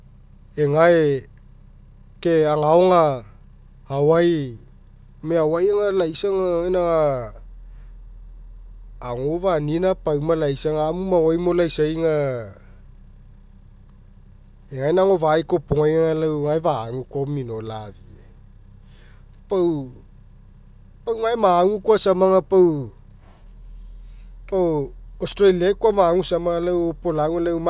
Egae ke agao aga hawaii. Gome hawaii laisa aga gaina agofa'a anina pauma, laisa aga amu maoaimo laisa aga. Egaina agofa'ai kopoga aga lau gae fagu koa mino la'afia. Pau gae magu koa aisama, pau pau- australia koa fagu aisama lau opolau aga lau